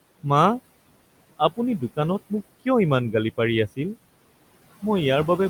মা! আপুনি দোকানত মোক কিয় ইমান গালি পাৰি আছিল মই ইয়াৰ বাবে